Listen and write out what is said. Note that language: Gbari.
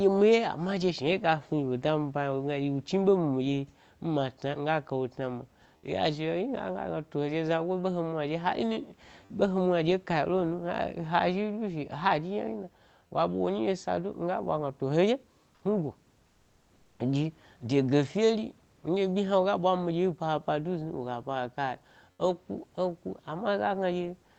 shna yiga snu gi wo dami ba yna ɗye mi ma’ tsna n, miga kawo’tsnama, yi ɗye ya zha? Hna yna to ɗye zagoi ɓe he mu yna. ɗye har nini ɓa he mu yna ɗye e koyi lo nun ha zhi nini shi ha ɗyi yna ri na, wa ɓwa wo nyi ye sa du wa ɓwa wonyi yesa du miga ɓwagna to, heɗye ungo, ɗye ba ba du zni woga bwa kai, eku, eku amma hega gna